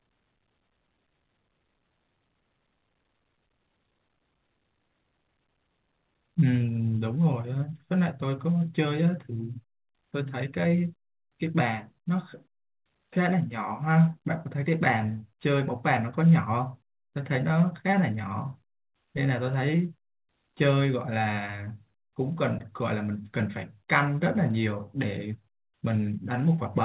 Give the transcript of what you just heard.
Ừ, đúng rồi á. Với lại tôi có chơi á thì tôi thấy cái cái bàn nó khá là nhỏ ha bạn có thấy cái bàn chơi bóng bàn nó có nhỏ không tôi thấy nó khá là nhỏ nên là tôi thấy chơi gọi là cũng cần gọi là mình cần phải căn rất là nhiều để mình đánh một quả